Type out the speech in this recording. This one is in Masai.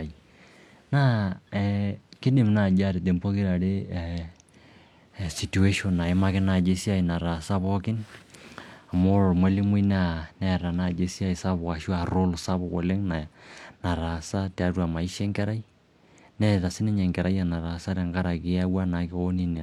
Naa kiidim naji atijing pokira are situation naimaki esiai nataasa pookin amu ore ormwalimui neeta nai role naichagua oleng nataasa tiatua maisha enkerai neeta siininye enkerai enataasa tenkarakin eyawua naa keon ine